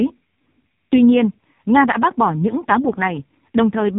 Tuy nhiên, Nga đã bác bỏ những cáo buộc này, đồng thời bày